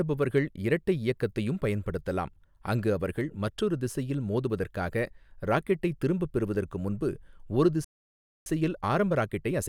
விளையாடுபவர்கள் இரட்டை இயக்கத்தையும் பயன்படுத்தலாம், அங்கு அவர்கள் மற்றொரு திசையில் மோதுவதற்காக ராக்கெட்டை திரும்பப் பெறுவதற்கு முன்பு ஒரு திசையில் ஆரம்ப ராக்கெட்டை